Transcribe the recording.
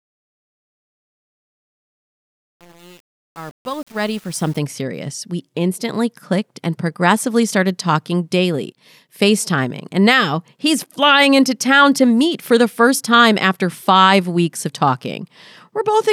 I'm 36 and he's 38, and we are both ready for something serious. We instantly clicked and progressively started talking daily, FaceTiming, and now he's flying into town to meet for the first time after five weeks of talking. We're both